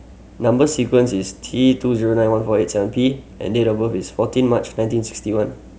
number sequence is T two zero nine one four eight seven P and date of birth is fourteen March nineteen sixty one